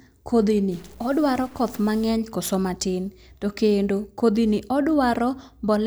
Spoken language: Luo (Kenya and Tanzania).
: kodhi ni odwaro koth mang'eny koso matin ? to kendo, kodhi odwaro mbolea